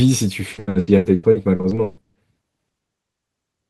vie si tu fumes une cigarette électronique malheureusement.